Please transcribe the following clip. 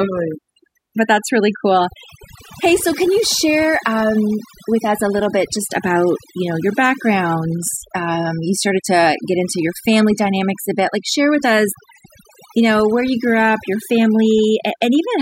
totally. But that's really cool. Hey, so can you share um, with us a little bit just about you know your backgrounds? Um, you started to get into your family dynamics a bit. Like share with us, you know, where you grew up, your family, and even